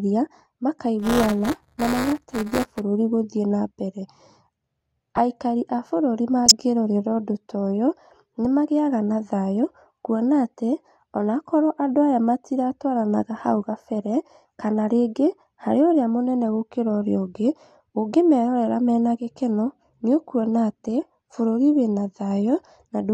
makaiguana, na magateithia burũri gũthiĩ na mbere. Aikari a bũrũri mangĩrorera ũndũ ta ũyũ, nĩ magĩaga na thayũ, kuona atĩ ona akorwo andũ aya matiratwaranaga hau kabere, kana rĩngĩ harĩ ũrĩa mũnene gũkĩra ũrĩa ũngĩ, ũngĩmerorera mena gĩkeno nĩ ũkuona atĩ, bũrũri wĩna thayũ, na